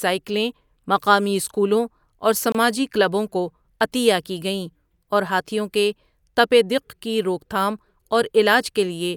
سائیکلیں مقامی اسکولوں اور سماجی کلبوں کو عطیہ کی گئیں اور ہاتھیوں کے تپ دق کی روک تھام اور علاج کے لیے